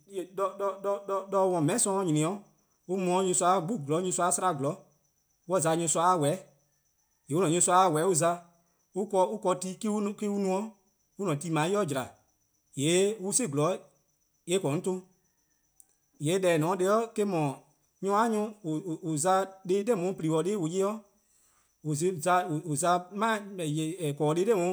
'doror'-a 'we-eh-a' :meheh' 'sorn ne nyi 'o an mu 'de nyor-a 'gbu 'zorn, 'de nyorsoa 'slaa 'zorn an za nyorsoa :weheh', nyorsoa-a' :weheh' an za-a' on 'ble ti an no 'de mor :mor an-a' ti :jla :yee' on 'si 'zorn, yee' eh :korn 'on 'ton. :yee' deh :en :ne 'o :neheh eh-: 'dhu, nyor+-a nyor+ :an za-a deh 'de :plibo 'i :an ya-ih 'de :on 'an za :korn-deh+ 'de